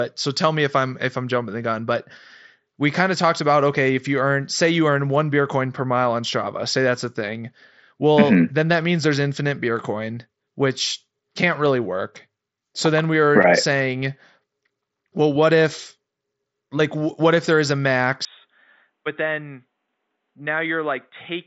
but so tell me if I'm if I'm jumping the gun but we kind of talked about okay if you earn say you earn 1 beer coin per mile on Strava say that's a thing well mm-hmm. then that means there's infinite beer coin which can't really work so then we were right. saying, well, what if, like, w- what if there is a max, but then now you're like